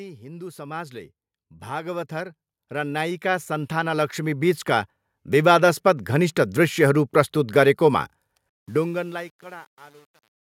हिन्दु समाजले भागवथर र नायिका सन्थानलक्ष्मी बिचका विवादास्पद घनिष्ट दृश्यहरू प्रस्तुत गरेकामा डुङ्गनलाई कडा आलोचना